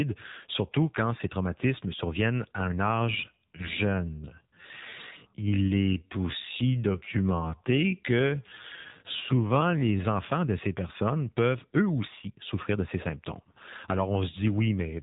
surtout quand ces traumatismes surviennent à un âge jeune. Il est aussi documenté que souvent les enfants de ces personnes peuvent eux aussi souffrir de ces symptômes. Alors on se dit oui, mais